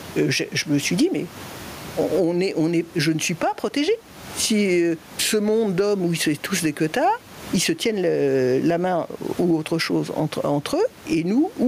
euh, je, me suis dit Mais on est, on est, je ne suis pas protégée. Si euh, ce monde d'hommes où ils sont tous des quotas, ils se tiennent la main ou autre chose entre, eux, et nous, ou